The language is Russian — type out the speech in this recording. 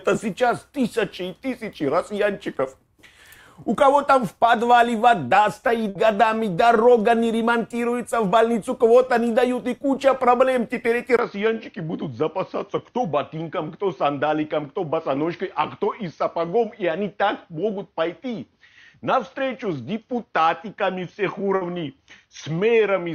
это сейчас тысячи и тысячи россиянчиков у кого там в подвале вода стоит годами, дорога не ремонтируется, в больницу кого-то не дают и куча проблем. Теперь эти россиянчики будут запасаться кто ботинком, кто сандаликом, кто босоножкой, а кто и сапогом. И они так могут пойти на встречу с депутатиками всех уровней, с мэрами, с